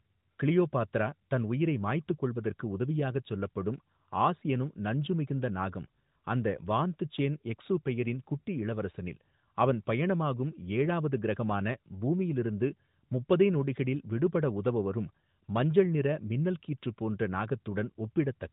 Cleopatra தன் உயிரை மாய்த்துக் கொள்வதற்கு உதவியாகச் சொல்லப்படும் ஆஸ் எனும் நஞ்சு மிகுந்த நாகம் அந்த வாந்த் சேந் எக்சுபெயரின் குட்டி இளவரசனில் அவன் பயணமாகும் ஏழாவது க்ரகமான பூமியிலிருந்து முப்பதே நொடிகளில் விடுபட உதவவரும் மஞ்சள் நிற மின்னல் கீற்றுப் போன்ற நாகத்துடன் ஒப்பிடத்தக்கது.